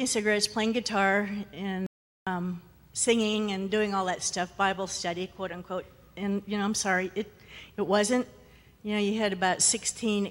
cigarettes, playing guitar, and um, singing, and doing all that stuff, Bible study, quote unquote. And you know, I'm sorry, it it wasn't. You know, you had about 16,